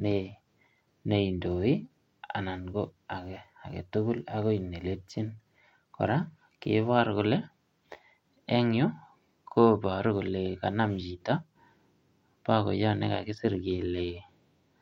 ne ,ne indoi, anan ko age agetugul agoi neletchin. Kora kebor kole, eng' yuu, koboru kole kanam chito pakoiyot ne kakisir kele